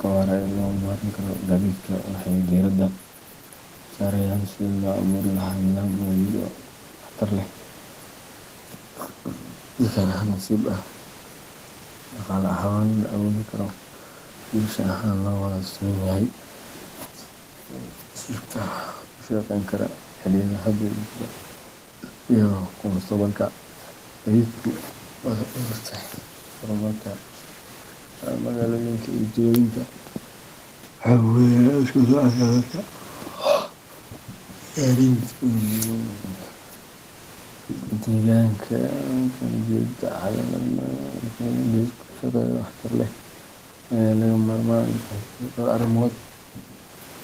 waara ee lagu horumarin karo gaadiidka waxay diiradda saarayaan sidii loo abuuri lahaa nidaam gaadiid oo waxtar leh, deegaan-saaxiib ah, dhaqaale ahaan la awoodi karo, bulsho ahaan loo wada siman yahay, isla markaana si joogto ah u shaqayn kara xilliyada hadda jira iyo kuwa mustaqbalka. Gaadiidku waa laf-dhabarta horumarka magaalooyinka iyo tuulooyinka – wuxuu fududeeyaa isku socodka dadka, gaarsiinta alaabaha, iyo helitaanka adeegyada muhiimka ah sida caafimaadka, waxbarashada iyo shaqooyinka. Si loo hubiyo in nidaamka gaadiidku u shaqeeyo si waara oo waxtar leh, waxaa lagama maarmaan ah in la tixgeliyo dhawr arrimood oo